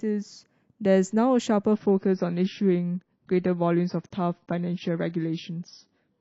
there is now a sharper focus on issuing greater volumes of tough financial regulations